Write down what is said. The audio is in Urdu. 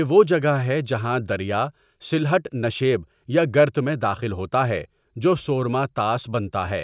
وہ جگہ ہے جہاں دریا، سلہٹ نشیب یا گرت میں داخل ہوتا ہے جو سورما طاس بنتا ہے.